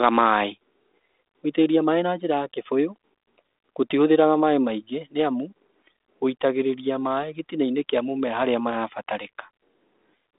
maaĩ. Gũitĩrĩrĩa maaĩ na njĩra ya kĩbũyũ gũtihũthagĩra maaĩ maingĩ nĩamu ũitagĩrĩria maaĩ gĩtina-inĩ kĩa mũmera harĩa marabatarĩka